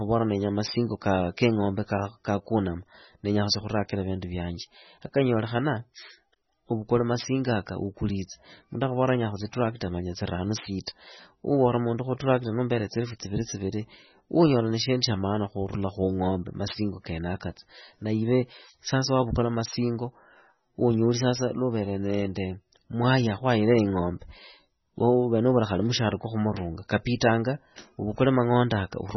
akhuvoraa ndenyaa masingo kiing'ombe kaakunama ndenya khutsia khurakila vindu vyanje. A kanyolekhana, uvukule masingo yaka ukulitse. Mundu akhuvoraa nyaakhu tsitrakta manya tsiranu sita. Uvora mundu khutrakta nuumbere tsielefu tsivili tsivili. unyola ni shindu shya maana khuung'ombe masingo keenaka tsa. Na iwe sasa waavukula masingo, unyoli sasa luuvere neende mwai akhwahilee ing'ombe. uvele nuuvula khali mushara kwa khumurunga. Kapitanga uvukule mang'ondoaka